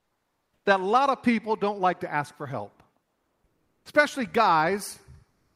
that a lot of people don't like to ask for help, especially guys